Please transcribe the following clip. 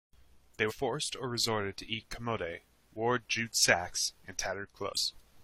They forced or resorted to eat camote, wore jute sacks and tattered clothes.